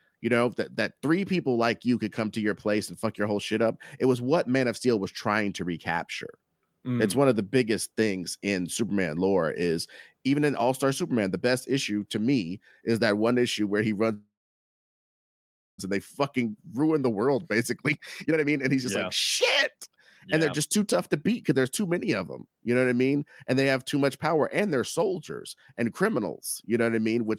you know that that three people like you could come to your place and fuck your whole shit up it was what man of steel was trying to recapture mm. it's one of the biggest things in superman lore is even in all-star superman the best issue to me is that one issue where he runs and they fucking ruin the world basically you know what i mean and he's just yeah. like shit yeah. and they're just too tough to beat because there's too many of them. You know what I mean? And they have too much power, and they're soldiers and criminals. You know what I mean? Which